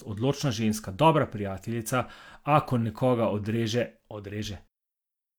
odločna ženska, dobra prijateljica, a ko nekoga odreže, odreže.